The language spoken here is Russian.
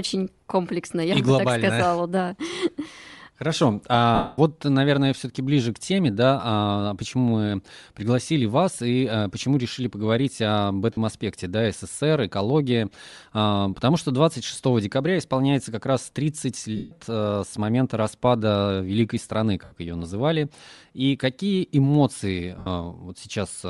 очень комплексно, я И бы глобально. так сказала, да. Хорошо. А, вот, наверное, все-таки ближе к теме, да, а, а, почему мы пригласили вас и а, почему решили поговорить об этом аспекте, да, СССР, экология. А, потому что 26 декабря исполняется как раз 30 лет а, с момента распада великой страны, как ее называли. И какие эмоции а, вот сейчас